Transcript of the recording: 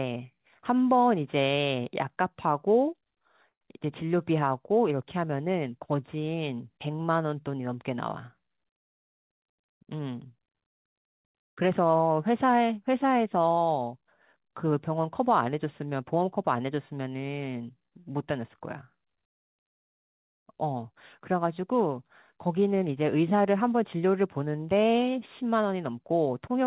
있는데 한 번 이제 약값하고 이제 진료비하고 이렇게 하면은 거진 100만 원 돈이 넘게 나와. 음. 그래서 회사에, 회사에서 그 병원 커버 안 해줬으면, 보험 커버 안 해줬으면은 못 다녔을 거야. 어. 그래가지고 거기는 이제 의사를 한번 진료를 보는데 10만 원이 넘고, 통역을